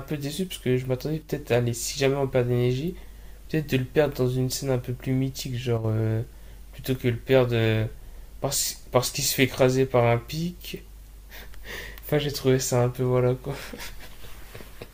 peu déçu parce que je m'attendais peut-être à aller, si jamais on perd d'énergie, peut-être de le perdre dans une scène un peu plus mythique, genre euh, plutôt que le perdre euh, parce, parce qu'il se fait écraser par un pic. Enfin, j'ai trouvé ça un peu voilà quoi.